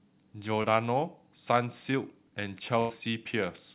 Giordano Sunsilk and Chelsea Peers